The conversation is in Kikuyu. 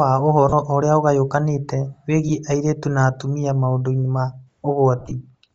wa ũhoro ũrĩa ũgayũkanĩte wĩgiĩ airĩtu na atumia maũndũ-inĩ ma ũgwati.